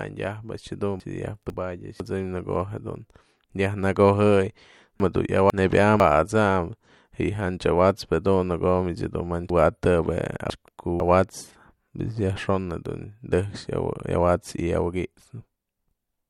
ajpë a'ax jedun padyë a'ax jedun pad'sëm në ko'o jedun yaj nëkojëy nebyam jadun iawasanyë y janch awa'ats jedun në ko'omich dun mjanch kuwa'atëp je awa'ats pues yajxon jedun mtejk iawa'ats y iawikit'së.